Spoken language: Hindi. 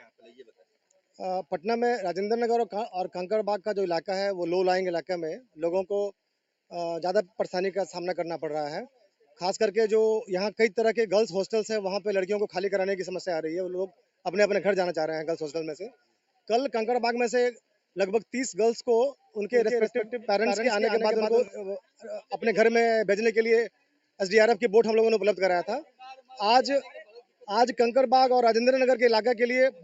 है पहले ये बताइए पटना में राजेंद्र नगर और, और कंकड़बाग का जो इलाका है वो लो लाइंग इलाके में लोगों को ज़्यादा परेशानी का सामना करना पड़ रहा है खास करके जो यहाँ कई तरह के गर्ल्स हॉस्टल्स हैं वहाँ पे लड़कियों को खाली कराने की समस्या आ रही है वो लोग अपने अपने घर जाना चाह रहे हैं गर्ल्स हॉस्टल में से कल कंकड़बाग में से लगभग तीस गर्ल्स को उनके रेस्पेक्टिव पेरेंट्स के आने के बाद उनको अपने घर में भेजने के लिए एस की बोट हम लोगों ने उपलब्ध कराया था आज आज कंकड़बाग और राजेंद्र नगर के इलाके के लिए